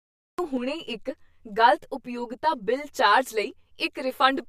ਹੁਣੇ ਇੱਕ ਗ਼ਲਤ ਉਪਯੋਗਤਾ ਬਿਲ ਚਾਰਜ ਲਈ ਇੱਕ ਰਿਫੰਡ